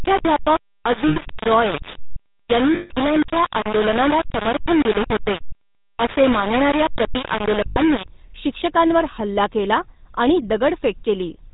मुख्याध्यापक अझीझ रॉयेश यांनी महिलांच्या आंदोलनाला समर्थन दिले होते असे मानणाऱ्या प्रतिआंदोलकांनी शिक्षकांवर हल्ला केला आणि दगडफेक केली.